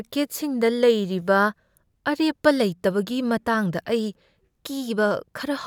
ꯃꯥꯔꯀꯦꯠꯁꯤꯡꯗ ꯂꯩꯔꯤꯕ ꯑꯔꯦꯞꯄ ꯂꯩꯇꯕꯒꯤ ꯃꯇꯥꯡꯗ ꯑꯩ ꯀꯤꯕ ꯈꯔ